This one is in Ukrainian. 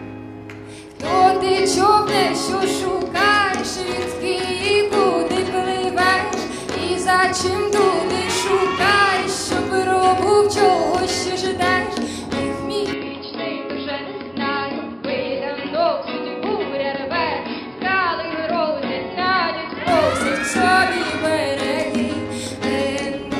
чим туди шукаєш, щоб робу в чого ще жидаєш, їх мій вічний дуже не знаю, виля ног суді буря реве, скали грозять, надять, просять собі береги. Е, е,